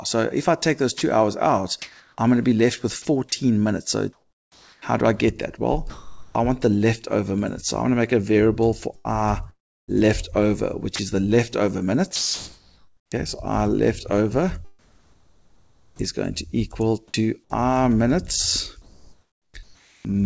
So if I take those two hours out, I'm going to be left with 14 minutes. So how do I get that? Well, I want the leftover minutes. So i want to make a variable for r leftover, which is the leftover minutes. Okay, so our left over is going to equal to r minutes